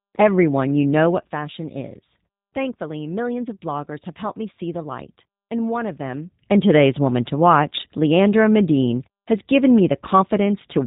everyone you know what fashion is. Thankfully, millions of bloggers have helped me see the light. And one of them, and today's woman to watch, Leandra Medine, has given me the confidence to